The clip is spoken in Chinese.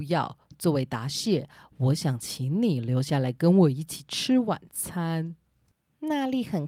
要，作为答谢，我想请你留下来跟我一起吃晚餐。娜丽很